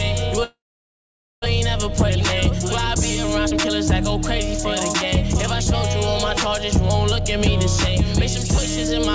You a ain't never put a name. Why I be around some killers that go crazy for the look at me the same. Made some choices in my